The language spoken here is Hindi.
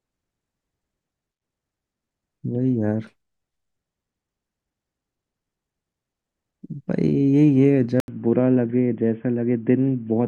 वही यार भाई यही है जब बुरा लगे जैसा लगे दिन बहुत